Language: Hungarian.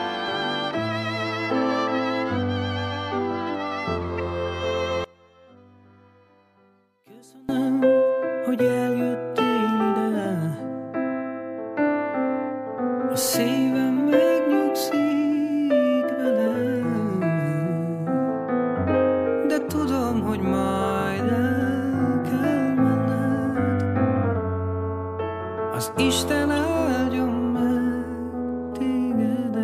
Köszönöm, hogy eljöttél ide A szívem megnyugszik vele De tudom, hogy majd el kell menned Az Isten áldjon meg tégedet